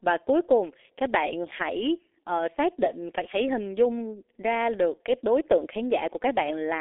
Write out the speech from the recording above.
Và cuối cùng các bạn hãy uh, xác định phải hãy hình dung ra được cái đối tượng khán giả của các bạn là